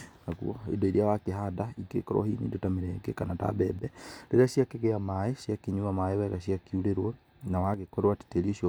Naguo indo iria wakĩhanda ingĩkorwo hihi nĩ indo ta mĩrenge kana ta mbembe rĩrĩa ciakĩgĩa maaĩ ciakĩnyua maaĩ wega ciakiurĩrwo, na wagĩkorwo atĩ tĩri ũcio